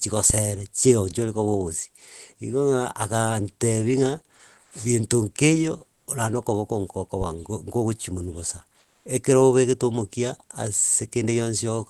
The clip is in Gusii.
chigoseere chioege choria ore koba obosie, igo ng'a, agantebi ng'a gento nkeiyo naende okoboko nkokoba ngogochi monu bosa, ekero obegete omokia, assse kende gionsi ogokora,